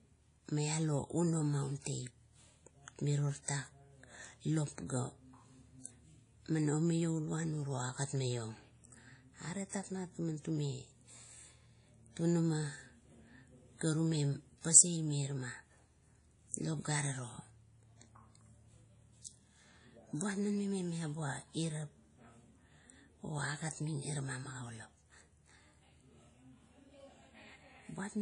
Maiabo uno maun tap, miro tatak lop ga man omiun uro agatming. Aret tapmat ga rume tunama, ga rume paseai me irama, lop garero buat mime miabuam erap, ogatming irama magaulap, buat